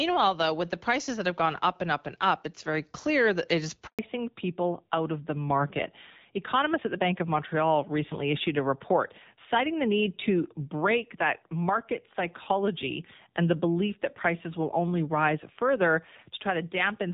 Meanwhile, though, with the prices that have gone up and up and up, it's very clear that it is pricing people out of the market. Economists at the Bank of Montreal recently issued a report citing the need to break that market psychology and the belief that prices will only rise further to try to dampen